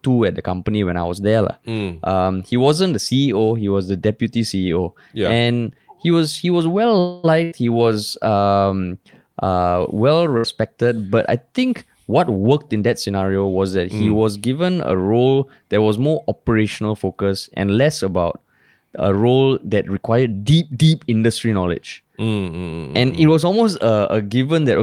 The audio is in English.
two at the company when I was there. Mm. Um, he wasn't the CEO; he was the deputy CEO, yeah. and he was he was well liked. He was um, uh, well respected, but I think what worked in that scenario was that he mm. was given a role that was more operational focus and less about a role that required deep, deep industry knowledge. Mm-hmm. and mm, it was almost a, a given that,